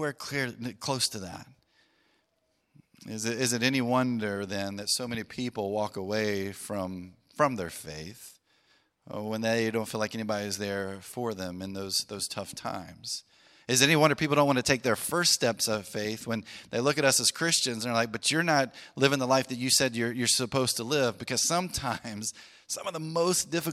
clear, close to that is it, is it any wonder then that so many people walk away from, from their faith uh, when they don't feel like anybody is there for them in those, those tough times? Is it any wonder people don't want to take their first steps of faith when they look at us as Christians and are like, but you're not living the life that you said you're, you're supposed to live? Because sometimes some of the most